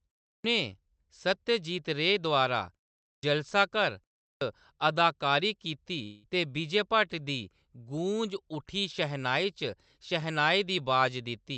उʼनें सत्यजीत रे द्वारा जलसाघर च अदाकारी कीती ते विजय भट्ट दी गूंज उठी शहनाई च शैहनाई दी अवाज दित्ती।